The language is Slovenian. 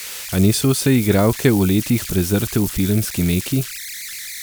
A niso vse igralke v letih prezrte v filmski meki.